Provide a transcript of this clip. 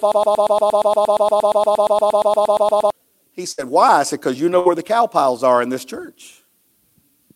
He said, why? I said, because you know where the cow piles are in this church.